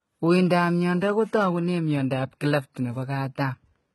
Uindap miondo kotagugen miondap cleft nepo katam.